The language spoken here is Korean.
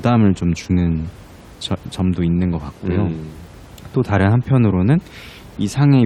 부담을 좀 주는 저, 점도 있는 것 같고요. 음. 또 다른 한편으로는 이 상의